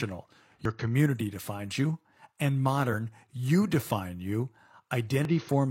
your community defines you, and modern, you define you, identity